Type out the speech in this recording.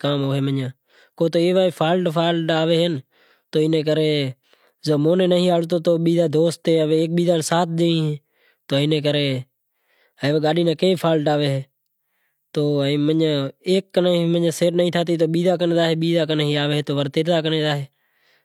کوئی ایوا بھی فالٹ آوے تو اینے کرے ومں نی نہیں آوڑتو تو بیزا دوست اہیں ہیکے بیزے نو ساتھ ڈئی تو گاڈی ماں کئی فالٹ آویں تو منجاں تو ہیک کناں سیٹ نئیں تھے تو بیزا کنیں زائیں، بیزا کنیں نہیں تھے تو تریزے کنیں زائے